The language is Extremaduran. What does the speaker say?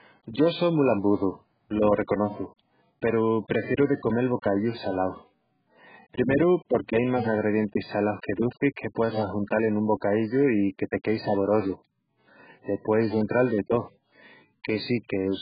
yo só mu lambuzu, lo reconoçu, peru prefieru de comel bocaíllus salaus. Primeru, porque ain más agredientis salaus que ducis que pueas ajuntal en un bocaíllu i que te quei saborosu. Le pueis entral de tó: que si quesu,